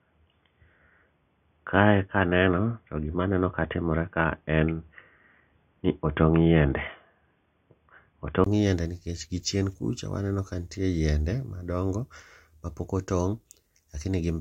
Kae kaneno to gima aneno ka timore ka en ni otong' yiende, otong' yiende nikech gichien kucha waneno ka nitie yiende madongo ma pokotong'. Lakini gi